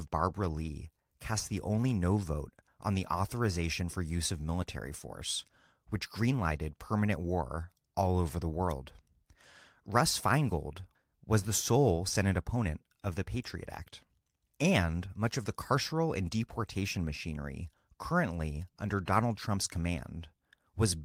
Barbara Lee cast the only no vote on the authorization for use of military force, which greenlighted permanent war all over the world. Russ Feingold was the sole Senate opponent of the Patriot Act and much of the carceral and deportation machinery currently under Donald Trump's command was